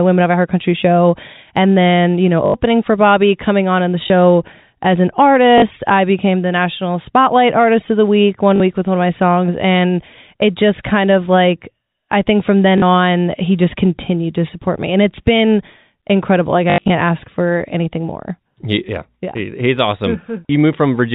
Women of I Heart Country show. And then, you know, opening for Bobby, coming on in the show as an artist. I became the National Spotlight Artist of the Week one week with one of my songs. And it just kind of like, I think from then on, he just continued to support me. And it's been incredible. Like, I can't ask for anything more. yeah. yeah. he's awesome. you moved from